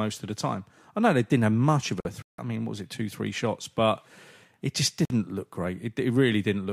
most of the time. I know they didn't have much of a threat. I mean, what was it two three shots, but it just didn't look great. It, it really didn't